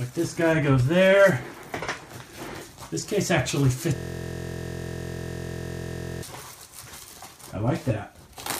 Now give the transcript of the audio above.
Like this guy goes there. This case actually fits. I like that.